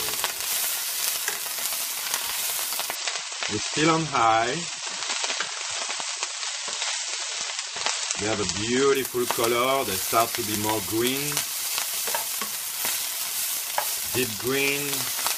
We're still on high. They have a beautiful color. They start to be more green. Deep green,